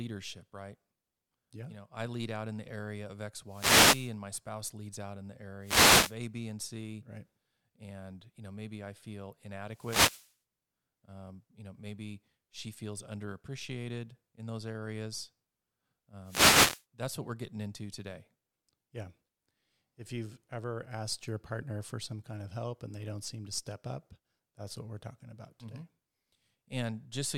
leadership, right? Yeah. You know, I lead out in the area of X, Y, and Z, and my spouse leads out in the area of A, B, and C. Right. And, you know, maybe I feel inadequate. Um, you know, maybe she feels underappreciated in those areas. Um, you know, that's what we're getting into today. Yeah if you've ever asked your partner for some kind of help and they don't seem to step up, that's what we're talking about today. Mm-hmm. And just so